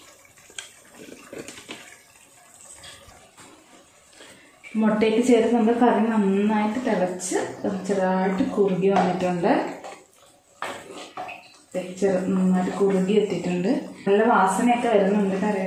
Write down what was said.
മുട്ടയ്ക്ക് ചേർത്ത് നമ്മൾ കറി നന്നായിട്ട് തിളച്ച് ചെറുതായിട്ട് കുറുകി വന്നിട്ടുണ്ട് ചെറു നന്നായിട്ട് കുറുകി എത്തിയിട്ടുണ്ട് നല്ല വാസനയൊക്കെ വരുന്നുണ്ട് കറിയുടെ